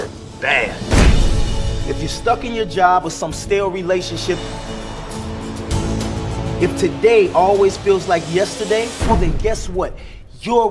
bad. If you're stuck in your job or some stale relationship, if today always feels like yesterday, well then guess what? You're